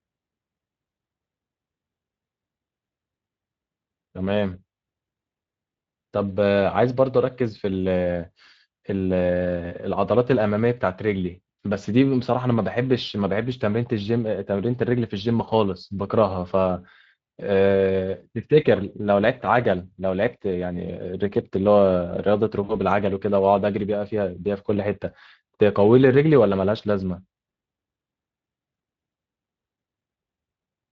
تمام طب آه، عايز برضه أركز في ال... ال... العضلات الأمامية بتاعت رجلي بس دي بصراحة أنا ما بحبش ما بحبش تمرينة الجيم آه، تمرينة الرجل في الجيم خالص بكرهها آه، تفتكر لو لعبت عجل لو لعبت يعني ركبت اللي هو رياضة ركوب العجل وكده واقعد اجري بيها فيها بيها في كل حتة تقوي لي رجلي ولا ملهاش لازمة؟